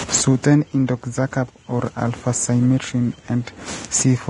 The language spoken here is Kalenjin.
suuten Indoxacarb or Alpha-Cypermethrin and Spinosad